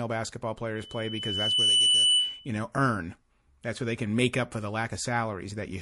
basketball players play, because that's where they get to, you know, earn. That's where they can make up for the lack of salaries that you